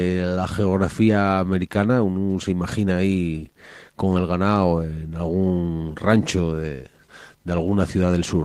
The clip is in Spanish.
la geografía americana. Uno se imagina ahí con el ganado en algún rancho de, de alguna ciudad del sur.